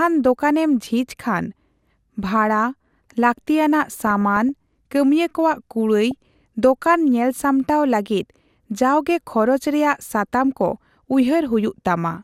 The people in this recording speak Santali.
ᱫᱚᱠᱟᱱᱮᱢ ᱡᱷᱤᱡᱽ ᱠᱷᱟᱱ, ᱵᱷᱟᱲᱟ, ᱞᱟᱹᱠᱛᱤ ᱟᱱᱟᱜ ᱥᱟᱢᱟᱱ, ᱠᱟᱹᱢᱤᱭᱟᱹ ᱠᱚᱣᱟᱜ ᱠᱩᱲᱟᱹᱭ, ᱫᱚᱠᱟᱱ ᱧᱮᱞ ᱥᱟᱢᱴᱟᱣ ᱞᱟᱹᱜᱤᱫ ᱡᱟᱣᱜᱮ ᱠᱷᱚᱨᱚᱪ ᱨᱮᱭᱟᱜ ᱥᱟᱛᱟᱢ ᱠᱚ ᱩᱭᱦᱟᱹᱨ ᱦᱩᱭᱩᱜ ᱛᱟᱢᱟ ᱾